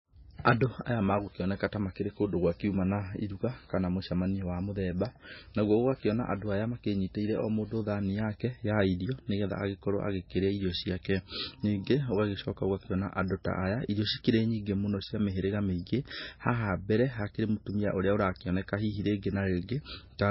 Andũ aya magũkĩoneka ta makĩrĩ kũndũ gũkiuma na iruga kana mũcemanio wa mũthemba naguo ũgakĩona andũ aya makĩnyitĩire o mũndũ thani yake ya irio nĩ getha agĩkorwo agĩkĩrĩa irio ciake. Ningĩ ũgagĩcoka ũgakĩona andũ ta aya irio cikĩrĩ nyingĩ mũno cia mĩhĩrĩga mĩingĩ. Haha mbere hakĩrĩ mũtumia ũrĩa ũrakĩoneka hihi rĩngĩ na rĩngĩ ta